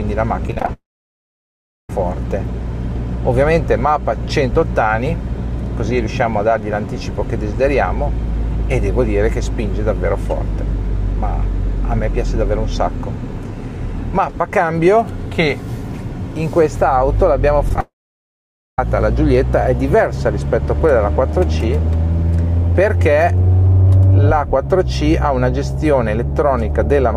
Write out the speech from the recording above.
quindi la macchina forte ovviamente mappa 180 anni così riusciamo a dargli l'anticipo che desideriamo e devo dire che spinge davvero forte ma a me piace davvero un sacco mappa cambio che in questa auto l'abbiamo fatta dedicata alla Giulietta è diversa rispetto a quella della 4C perché la 4C ha una gestione elettronica della